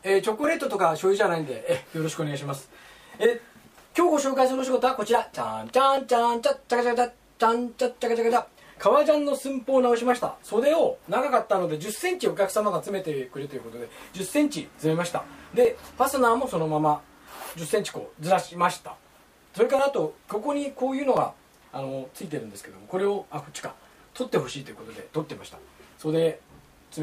えー、チョコレートとか醤油じゃないんで、えよろしくお願いします。えー、今日ご紹介するお仕事はこちら。ちゃんちゃんちゃんちゃちゃかちゃちゃ、ちゃんちゃちゃかちゃかちゃ。革ジャンの寸法を直しました。袖を長かったので10センチお客様が詰めてくれということで、10センチずれました。で、ファスナーもそのまま10センチこうずらしました。それからあと、ここにこういうのが、あの、ついてるんですけども、これを、あ、こっちか。取ってほしいということで取ってました袖爪